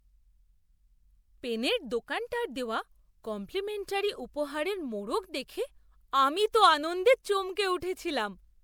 পেনের দোকানটার দেওয়া কম্প্লিমেন্টারি উপহারের মোড়ক দেখে আমি তো আনন্দে চমকে উঠেছিলাম!